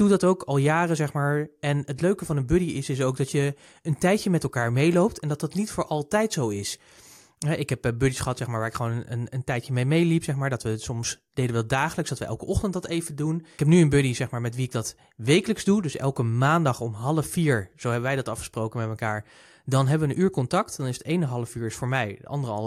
doe dat ook al jaren, zeg maar. En het leuke van een buddy is, is ook dat je een tijdje met elkaar meeloopt en dat dat niet voor altijd zo is. Ik heb eh, buddies gehad, zeg maar, waar ik gewoon een, een tijdje mee meeliep, zeg maar. Dat we soms deden we dat dagelijks, dat we elke ochtend dat even doen. Ik heb nu een buddy, zeg maar, met wie ik dat wekelijks doe. Dus elke maandag om half vier, zo hebben wij dat afgesproken met elkaar. Dan hebben we een uur contact. Dan is het ene half uur is voor mij, de andere half